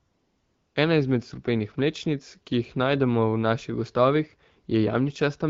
Ena izmed strupenih mlečnic, ki jih najdemo v naših gozdovih, je jamičasta